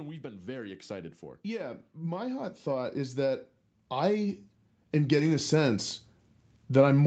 we've been very excited for. Yeah, my hot thought is that I am getting the sense that I'm